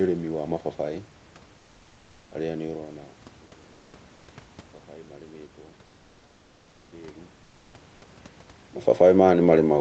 ũrĩmi wa mababaĩ, harĩa nĩũrona nĩ mababaĩ marĩmĩtwo, nĩ rĩru. Mababaĩ maya nĩmarĩmagwo